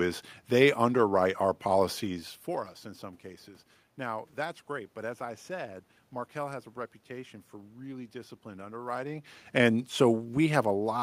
is they underwrite our policies for us in some cases. Now, that's great. But as I said, Markel has a reputation for really disciplined underwriting. And so we have a lot